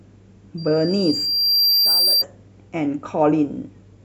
Bernice Scarlet and Colin